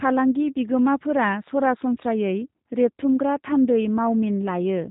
फालांगि बिगोमाफोरा सरासनस्रायै रेबथुमग्रा थान्दै मावमिन लायो।